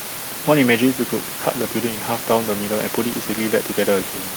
one imagines you could cut the building in half down the middle and put IT easily back together again